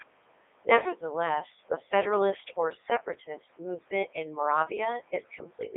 Nevertheless, the federalist or separatist movement in Moravia is completely